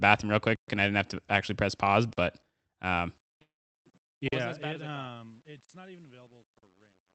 bathroom real quick, and I didn't have to actually press pause. But um, yeah, it, um, it's not even available for rent on like Amazon